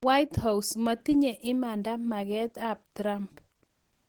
White house:matinye imanda maket ab Trump.